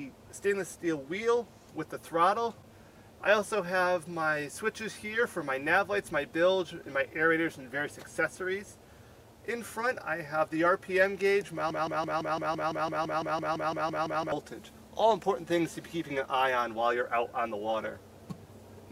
stainless steel wheel with the throttle. I also have my switches here for my nav lights, my bilge, and my aerators and various accessories. In front, I have the RPM gauge, miles voltage. All important things to be keeping an eye on while you're out on the water.